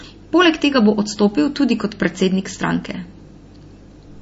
Poleg tega bo odstopil tudi kot predsednik stranke.